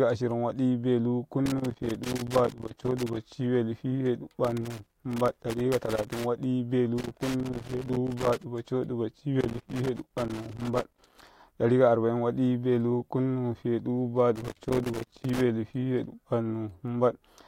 ashin wa ɗ i belu kunnu, fe ɗ i ba ɗ u baco ɗ i baci ნ elu kunna, fedu, ნ annu, mbad Dicca ka hamsin.